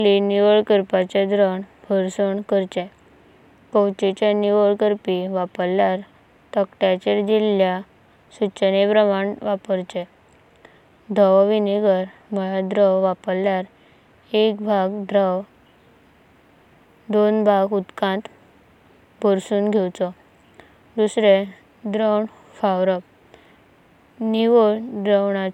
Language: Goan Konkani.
निआवळ करप। एक घाण जलो आर्सो कशो निआवळ करप पावंदो एक कोलासो कडूना उदोवाचो। सुकेंया कपाडेया सुतासुतीत घाण कडूना उदोवाची। पावंदो दोन फोवरेयां निआवळ कराचो। कांवाचो निआवळ करापी वा उदक विनागेर जकां धारावण अशे मनत ते। बरसण केलेम आर्सायाचेर फोवरेचें। उपरांत